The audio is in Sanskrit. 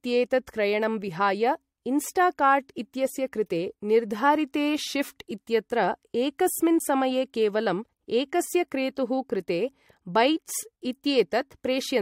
इत्येतत् क्रयणं विहाय, इन्स्टाकार्ट् इत्यस्य कृते निर्धारिते शिफ्ट् इत्यत्र, एकस्मिन् समये केवलं एकस्य क्रेतुः कृते बैच्स् इत्येतत् प्रेष्यन्ते।